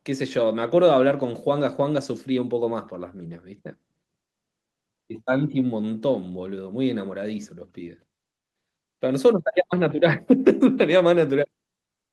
Qué sé yo. Me acuerdo de hablar con Juanga. Juanga sufría un poco más por las minas, ¿viste? Y Santi un montón, boludo. Muy enamoradizo los pibes. Para nosotros nos salía más natural. Nos salía más natural.